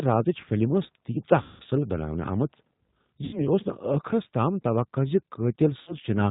رازٕچ film ٲس تیٖژاہ اصل بناونہٕ آمٕژ زِ مےٚ ٲس نہٕ ٲخرس تام توقع زِ قٲتل شناخت